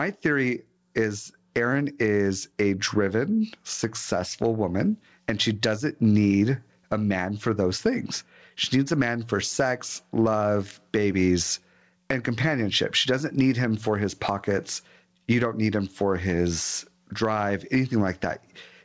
My theory is Erin is a driven, successful woman, and she doesn't need a man for those things. She needs a man for sex, love, babies, and companionship. She doesn't need him for his pockets. You don't need him for his drive, anything like that.